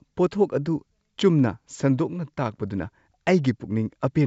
ꯄꯣꯠꯊꯣꯛ ꯑꯗꯨ ꯆꯨꯝꯅ ꯁꯟꯗꯣꯛꯅ ꯇꯥꯛꯄꯗꯨꯅ ꯑꯩꯒꯤ ꯄꯨꯛꯅꯤꯡ ꯑꯄꯦꯟꯕ